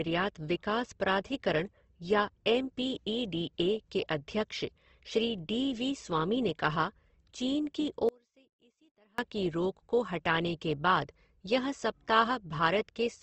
निर्यात विकास प्राधिकरण या M P E D A के अध्यक्ष श्री डी वी स्वामी ने कहा, चीन की ओर की रोक को हटाने के बाद यह सप्ताह भारत के